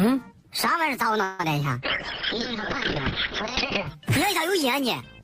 嗯？啥玩意砸我脑袋下？一定是幻觉，我再试试。你要像有瘾啊！你